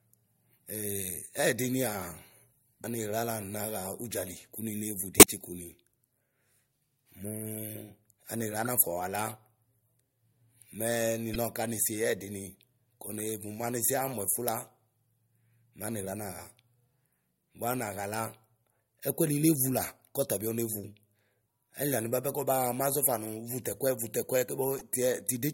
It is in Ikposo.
ɛɛdinia, aniɣla la ninaɣa la udƶɣli Ku nineevu idetsi ɛkuni. Muu aniɣla nafɔɣa la, nɛɛ binɔɔkanissi ɛɛdini konee muanissi amuɛfula. maniɣla naya; bua naɣala ɛkuɛ ninevu la kɔtabione vu. Ayili la mu bapɛ kɣbaya maʒɔfamu vu tɛkuɛ vu tɛkuɛ ootiɛ tidetsie